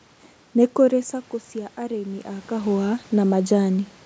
Nĩ kũrĩ SACCO cia arĩmi a kahũa na majani